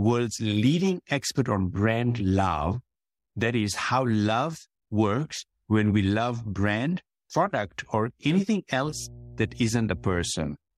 world's leading expert on brand love. That is how love works when we love brand, product, or anything else that isn't a person.